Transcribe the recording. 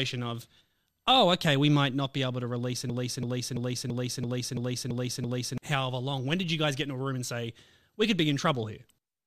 of, oh, okay, we might not be able to release an however long? When did you guys get in a room and say, we could be in trouble here?